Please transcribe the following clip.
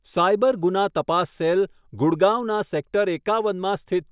cyber ગુના તપાસ cell ગુડગાંવના સેક્ટર એકાવનમાં સ્થિત